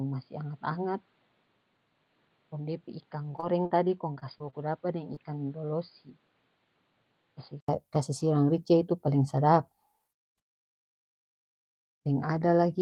masih angat angat kong dia pe ikang goreng tadi kong kas bakudapa deng ikang dolosi kase siram rica itu paleng sadap deng ada lagi